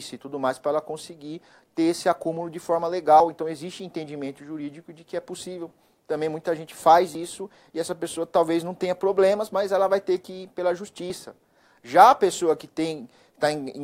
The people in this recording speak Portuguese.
e tudo mais para ela conseguir ter esse acúmulo de forma legal. Então existe entendimento jurídico de que é possível também muita gente faz isso e essa pessoa talvez não tenha problemas, mas ela vai ter que ir pela justiça. Já a pessoa que tem tá,